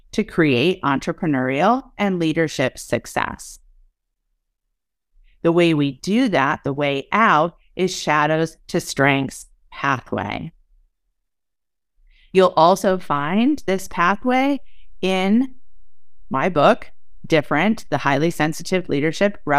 to create entrepreneurial and leadership success. The way we do that, the way out is shadows to strengths pathway. You'll also find this pathway in my book, Different The Highly Sensitive Leadership